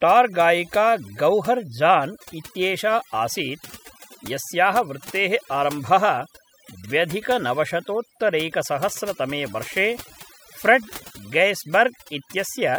स्टार्गायिका गौहर् जान् इत्येषा आसीत्, यस्याः वृत्तेः आरम्भः द्व्यधिकनवशतोत्तरैकसहस्रतमे वर्षे, फ्रेड् गैस्बर्ग् इत्यस्य